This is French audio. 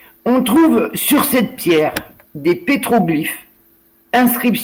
On trouve sur cette pierre des pétroglyphes, inscriptions